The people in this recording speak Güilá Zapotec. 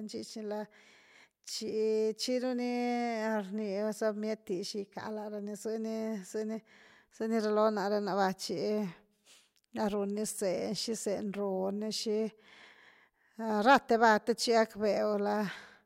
nxichny la chi, chi-chiruni r>nyza bmiety dish gyca la rany, zë ni zë ni rluloo naré náva chi run ni sen’y, xi sen’y run ni, xi, rathe va te chi gackbew la